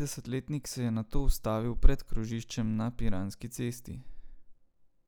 Petdesetletnik se je nato ustavil pred krožiščem na Piranski cesti.